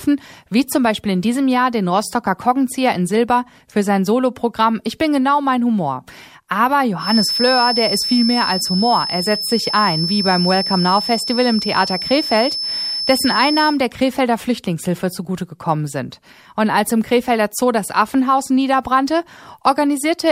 wie zum Beispiel in diesem Jahr den Rostocker Koggenzieher in Silber für sein Soloprogramm Ich bin genau mein Humor. Aber Johannes Fleur, der ist viel mehr als Humor. Er setzt sich ein, wie beim Welcome Now Festival im Theater Krefeld, dessen Einnahmen der Krefelder Flüchtlingshilfe zugute gekommen sind. Und als im Krefelder Zoo das Affenhaus niederbrannte, organisierte